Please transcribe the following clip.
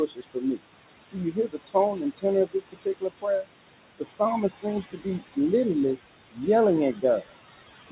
for me. Do you hear the tone and tenor of this particular prayer? The psalmist seems to be literally yelling at God,